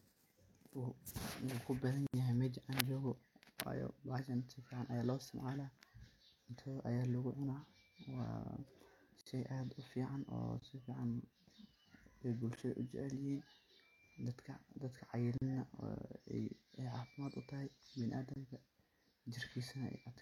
Wuxu ku badan yahay mejaa an jogaa wayo bahashan si fican aya lo isticmala cuntada ayaa lagu cuna shey aad u fican oo si fican ay bulshada u jecel yihin , dadka cayilana ay cafimaad u tahay bdiniadamka jirkisana ay